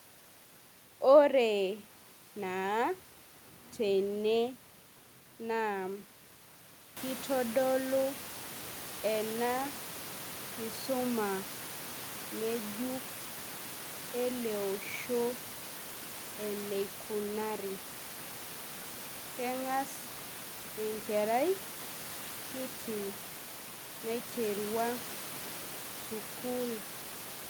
Ore naa tene naa kitodolu ena kisuma ng,ejuk elo osho enaikunari keng'as enkerai kiti naiterua sukuul